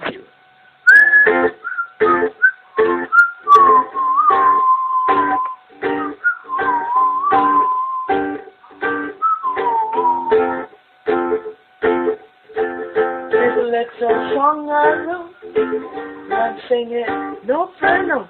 little song I wrote. I'm singing, no friend, no,